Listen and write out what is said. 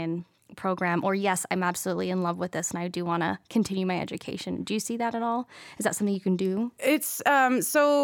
program or yes i'm absolutely in love with this and i do want to continue my education do you see that at all is that something you can do it's um, so